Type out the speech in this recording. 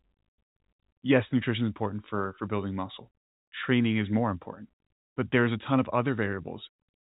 yes, nutrition is important for, for building muscle. Training is more important, but there's a ton of other variables